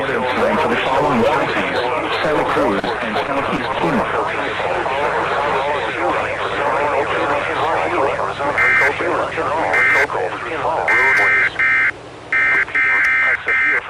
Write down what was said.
Standard Time for the following counties, Santa Cruz and Southeast Pima.